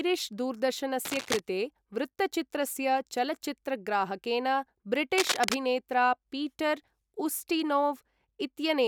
Irish दूरदर्शनस्य कृते वृत्तचित्रस्य चलच्चित्रग्राहकेन ब्रिटिश् अभिनेत्रा पीटर् उस्टिनोव् इत्यनेन